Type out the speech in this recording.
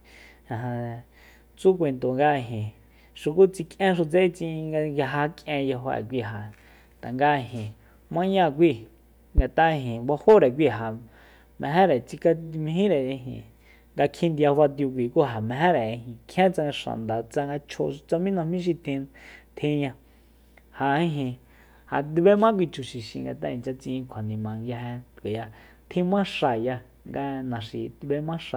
ja tsu kuentosa nga ijin xu tsik'ienxutse kui nga yaja k'ien yajo'e kui ja tanga ijin mañáa kui ngat'a bajóre kui ja mejére tsika mijíre ijin tsa kjindia b'atiu kui ja mejere kjien tsanga xanda ja tsanga chjó tsa mi najmí xi tjintjinña ja ijin ja b'ema kui chu xixi ngat'a inchya tsi'in kjuanima ja nguije tkuya tjimá xáaya nga naxi b'emá